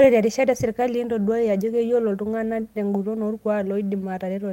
Ore terishata esirkali, entoduai aje keyiolo ntung'anak tenguton orkuak loidim ataretu